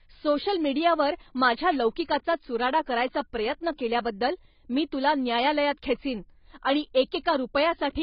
social मीडियावर माझ्या लौकिकाचा चुराडा करायचा प्रयत्न केल्याबद्दल मी तुला न्यायालयात खेचीन आणि एकेका रुपयासाठी